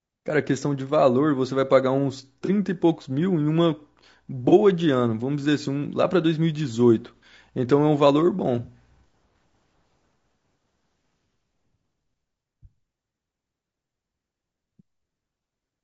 Cara, questão de valor, você vai pagar uns 30 e poucos mil em uma boa de ano, vamos dizer assim, um- lá para dois mil e dezoito Então é um valor bom.